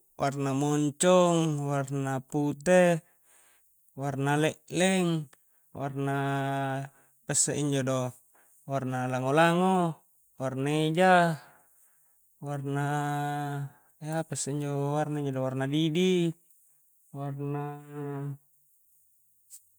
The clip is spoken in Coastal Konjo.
warna moncong, warna pute, warna le'leng, warnaaa apa isse injo do warna lango-lango, warna eja, warnaa apa isse injo warna injo do warna didi, warna